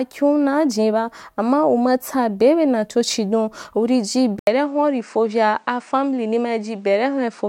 akin unaa ginibe amma uma tsabe ibe nacho chidon, urî ji be arîa hum’a be ari’a hun’a ifovya,